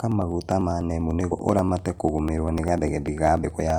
maguta ma neemu nĩguo ũramate kũgũmĩrwo ni gathegethi ga mbegũ ya